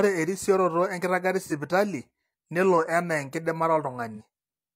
ore erisioroto enkiragata esipitali nelo enaa enkidimata oltung'ani